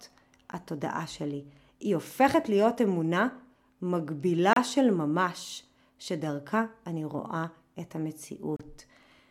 התודעה שלי. היא הופכת להיות אמונה מגבילה של ממש שדרכה אני רואה את המציאות.